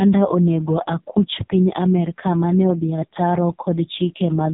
Uganda Onego akuch piny Amerka mane odhi ataro kod chike mag